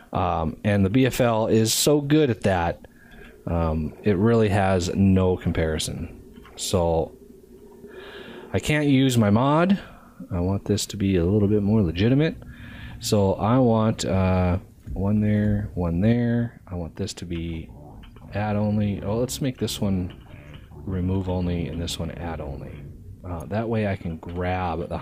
Um, and the BFL is so good at that. Um, it really has no comparison. So I can't use my mod. I want this to be a little bit more legitimate. So I want uh, one there, one there. I want this to be add only. Oh, let's make this one remove only and this one add only. Uh, that way I can grab the